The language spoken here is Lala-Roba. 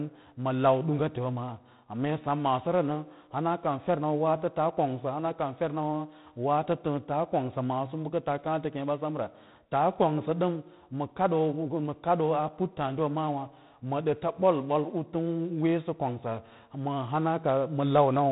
lau dungatewa ma ale mee sem maasora nə hana ka a fenawâ waato taa kongsa hana kan fernawā waato taa kongsa maaso waato tə kaã fə keẽ bəkara sem ra, taa kongsa dən ma ka ɗoo ma kaɗoo ura a peittaadiwa maawâ ma ɗəta ɓol-ɓol u tən weesə kongsa ma hana ka ma launawâwâ